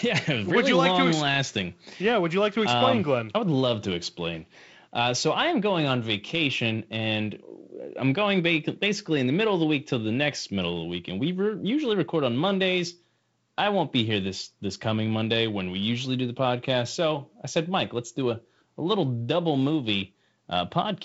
yeah, really would you like long to ex- lasting. Yeah, would you like to explain, um, Glenn? I would love to explain. Uh, so I am going on vacation, and I'm going ba- basically in the middle of the week till the next middle of the week, and we re- usually record on Mondays. I won't be here this this coming Monday when we usually do the podcast. So I said, Mike, let's do a, a little double movie uh, podcast